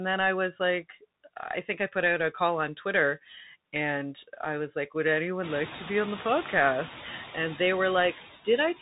then I was like, I think I put out a call on Twitter and I was like, Would anyone like to be on the podcast? And they were like, did I